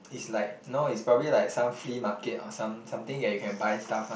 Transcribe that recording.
it's like no it's probably like some flea market or some something that you can buy stuff